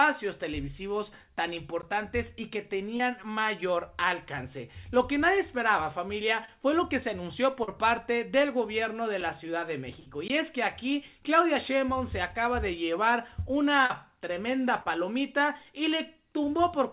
espacios televisivos tan importantes y que tenían mayor alcance. Lo que nadie esperaba familia fue lo que se anunció por parte del gobierno de la Ciudad de México y es que aquí Claudia Sheinbaum se acaba de llevar una tremenda palomita y le tumbó por